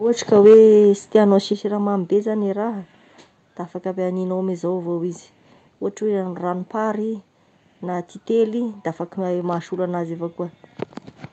Raha ohatry ka oe sy tiagnao asi siramamy be zagny e raha, da afaky ampi- hanignao amin'izao avao izy, ohatry hoe ranom-pary, na titely da afaky mahasolo anazy avao akoa.